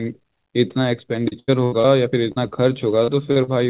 इन इतना एक्सपेंडिचर होगा या फिर इतना खर्च होगा तो फिर भाई